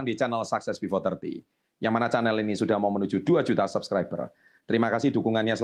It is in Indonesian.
di channel Success Before 30. Yang mana channel ini sudah mau menuju 2 juta subscriber. Terima kasih dukungannya